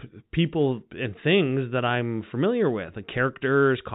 p- people and things that I'm familiar with, like characters,